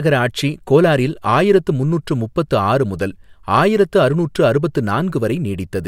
ஆட்சி கோலாரில் ஆயிரத்து முந்நூறு முப்பத்து ஆறு முதல் ஆயிரத்து அறுநூற்று அறுபத்து நான்கு வரை நீடித்தது.